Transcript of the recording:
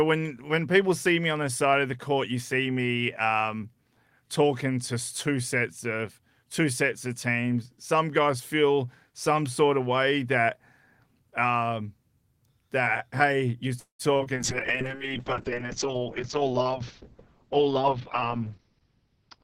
when when people see me on the side of the court, you see me um, talking to two sets of two sets of teams. Some guys feel some sort of way that um, that hey, you're talking to the enemy, but then it's all it's all love, all love. Um,